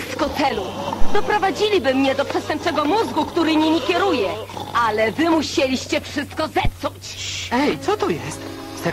blisko celu. Doprowadziliby mnie do przestępczego mózgu, który nimi kieruje. Ale wy musieliście wszystko zepsuć. Ej, co to jest?